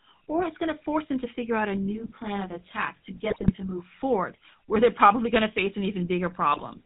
or it's going to force them to figure out a new plan of attack to get them to move forward, where they're probably going to face an even bigger problem.